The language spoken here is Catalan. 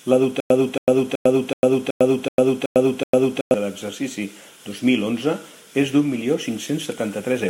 La dotació de l'exercici dos mil onze és d'un milió cinc-cents setanta-tres